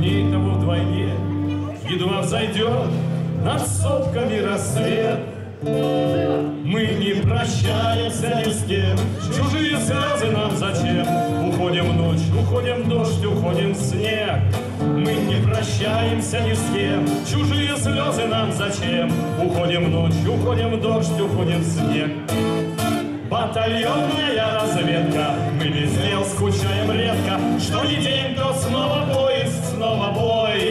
труднее того вдвойне. Едва взойдет над сопками рассвет, мы не прощаемся ни с кем, чужие слезы нам зачем? Уходим в ночь, уходим в дождь, уходим в снег. Мы не прощаемся ни с кем, чужие слезы нам зачем? Уходим в ночь, уходим в дождь, уходим в снег батальонная разведка Мы без дел скучаем редко Что не день, то